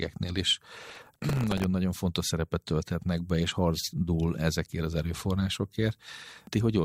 cégeknél is nagyon-nagyon fontos szerepet tölthetnek be, és harcdul ezekért az erőforrásokért. Ti hogy